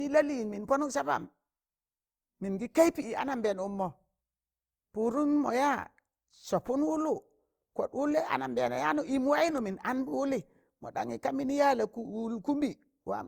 la lịịn mịn pọnụk sabam mịn gị kaị pị anambẹẹn, ụkmọ pụdụm mọ ya sọpụn wụlwụ, kọd wụlai anambẹẹna ya nu ịm waịnụ mịn an wụlị, mọ ɗanyị ga mịnị yaa lalaụkụmbị wan